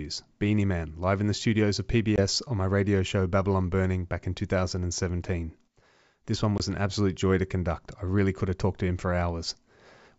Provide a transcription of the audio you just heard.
Beenie Man, live in the studios of PBS on my radio show Babylon Burning back in 2017. This one was an absolute joy to conduct. I really could have talked to him for hours.